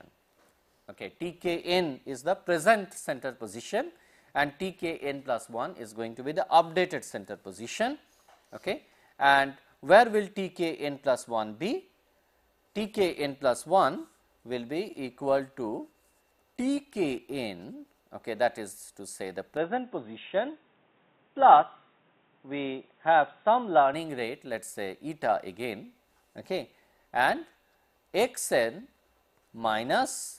Okay, TKN is the present center position and TKN plus 1 is going to be the updated center position. Okay, and where will TKN plus 1 be? TKN plus 1 will be equal to TKN, okay, that is to say the present position plus we have some learning rate let us say eta again okay, and xn minus